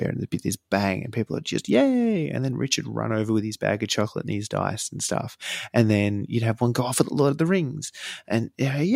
and there'd be this bang and people are just, yay. And then Richard run over with his bag of chocolate and his dice and stuff. And then you'd have one go off at the Lord of the Rings and, yeah,